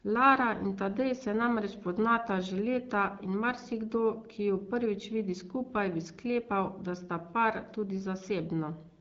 Lara in Tadej se namreč poznata že leta in marsikdo, ki ju prvič vidi skupaj, bi sklepal, da sta par tudi zasebno.